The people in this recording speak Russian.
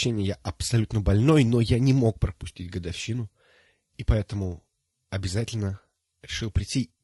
прощения, я абсолютно больной, но я не мог пропустить годовщину, и поэтому обязательно решил прийти